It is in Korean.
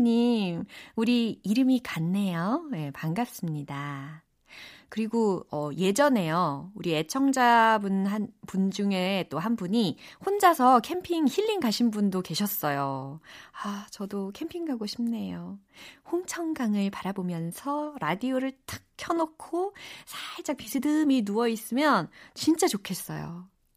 우리 이름이 같네요. 네, 반갑습니다. 그리고 어, 예전에요. 우리 애청자분 한 분 중에 또 한 분이 혼자서 캠핑 힐링 가신 분도 계셨어요. 아, 저도 캠핑 가고 싶네요. 홍천강을 바라보면서 라디오를 탁 켜놓고 살짝 비스듬히 누워 있으면 진짜 좋겠어요.